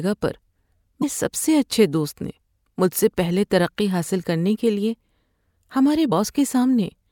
جگہ پر سب سے اچھے دوست نے مجھ سے پہلے ترقی حاصل کرنے کے لیے ہمارے باس کے سامنے